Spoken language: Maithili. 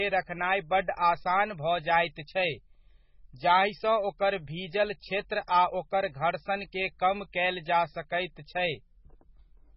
रखनाइ बड्ड आसान भऽ जाइत छै, जाहिसँ ओकर भीजल क्षेत्र आ ओकर घर्षणकेँ कम कयल जा सकैत छै।